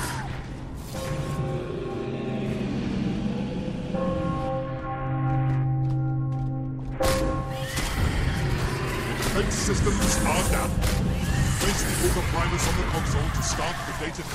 systems are down. Place the primus on the console to start the data